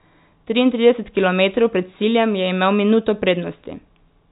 Triintrideset kilometrov pred ciljem je imel minuto prednosti.